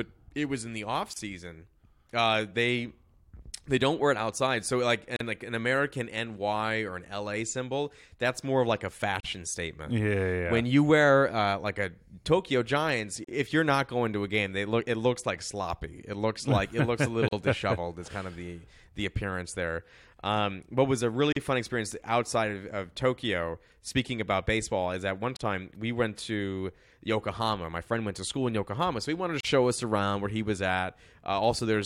it was in the off season. Uh, they they don't wear it outside. So like and like an American NY or an LA symbol, that's more of like a fashion statement. Yeah. yeah, When you wear uh, like a Tokyo Giants, if you're not going to a game, they look it looks like sloppy. It looks like it looks a little disheveled. It's kind of the the appearance there. Um, what was a really fun experience outside of, of, Tokyo, speaking about baseball, is at one time we went to Yokohama. My friend went to school in Yokohama, so he wanted to show us around where he was at. Uh, also, there's